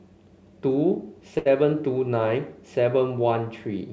two seven two nine seven one three